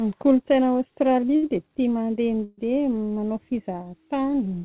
Ny kolotsaina aostralia dia tia mandehandeha, manao fizahan-tany